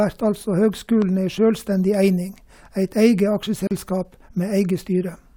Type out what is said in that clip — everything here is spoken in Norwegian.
vert altså høgskulen ei sjølvstendig eining, eit eige aksjeselskap med eige styre.